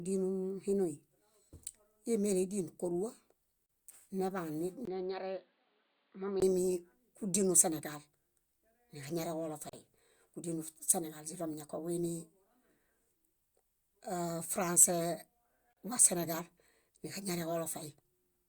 Kúdinum hinuy íimeledin kóruwa, neḃaan ne- neñare momiimi kúdinu senegal, niġañareġoolofay. Kúdinu seneġaa źiɭomiñakoġuini frãse waseneġaa niġañareġoolofay.